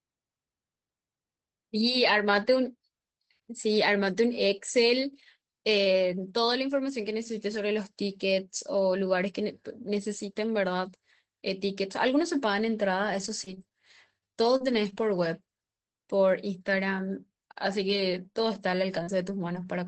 Y armate Sí, armate un Excel, eh, toda la información que necesites sobre los tickets o lugares que ne- necesiten, ¿verdad? Eh, tickets. Algunos se pagan entrada, eso sí, todo tenés por web, por Instagram, así que todo está al alcance de tus manos para